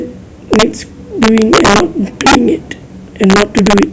needs doing and not doing it and not to do it